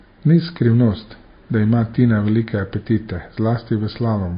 Ni skrivnost, da ima Tina velike apetite zlasti v slalomu.